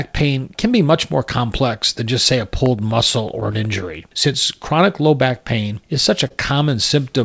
back pain can be much more complex than just, say, a pulled muscle or an injury. Since chronic low back pain is such a common symptom